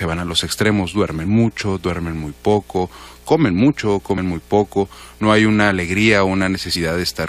van a los extremos, duermen mucho, duermen muy poco, comen mucho, comen muy poco, no hay una alegría o una necesidad de estar